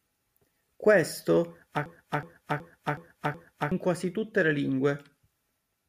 Questo, ha in quasi tutte le lingue.